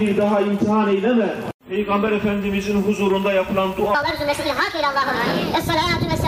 bir daha imtihan eyleme. Peygamber Efendimizin huzurunda yapılan dualar zümresini ilhak eyle Allah'ım. Es-salatu